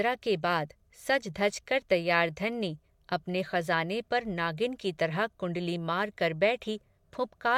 के बाद, सज धजकर तैयार धन्नी, अपने ख़ज़ाने पर नागिन की तरह कुंडली मारकर बैठी, फुँफकार